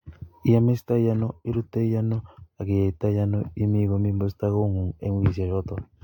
Iamistaaiano, iirutaaiano, agiiyeeitaiano, imii komii muusta koong'ung' eng' wiikisiek chootok?